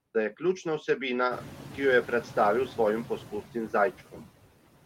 da je ključna vsebina, ki jo je predstavil svojim poskusnim zajčkom.